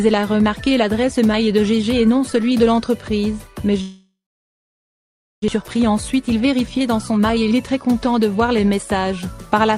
elle a remarqué l'adresse mail de GG et non celui de l'entreprise, mais surpris ensuite il vérifie dans son mail il est très content de voir les messages, par la